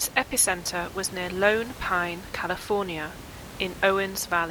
epicenter was near Lone Pine, California, in Owens Valley.